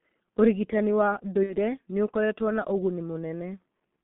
ũrigitani wa ndũire nĩ ũkoretwo na ũguni mũnene